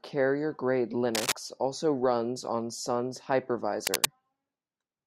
"Carrier Grade Linux" also runs on Sun's Hypervisor.